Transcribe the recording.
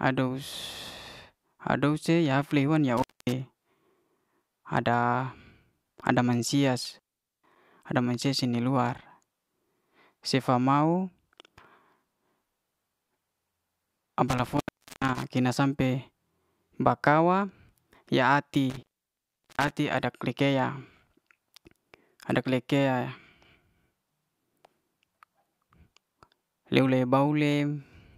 Hado'us hado'us se yaf le ya wan ya te, ada, ada mancia ada mancia si ni luar sefa mau aba kena sampe bakawa ya'ati. ya'ati adat le kea. adat le kea leu le bau le